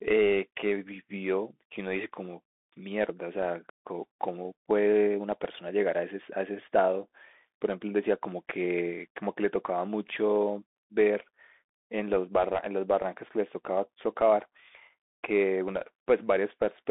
eh, que vivió, que uno dice como mierda, o sea, co- ¿cómo puede una persona llegar a ese, a ese estado? Por ejemplo, él decía como que, como que le tocaba mucho ver en los barra- en las barrancas que les tocaba socavar que una, pues varias pers-